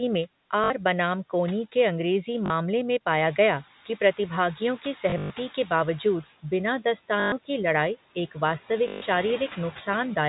में आर बनाम कोनी के अँग्रेजी मामले में पाया गया कि प्रतिभागियों की सहमति के बावजूद, बिना दस्तानों की लड़ाई एक वास्तविक शारीरिक नुकसानदायक